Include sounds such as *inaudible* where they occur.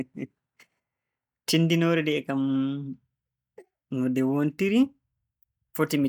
*laughs* Tinndinoore nde'e kam, no nde wontiri, foti mi